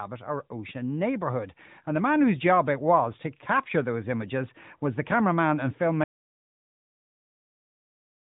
our ocean neighbourhood. And the man whose job it was to capture those images was the cameraman and filmmaker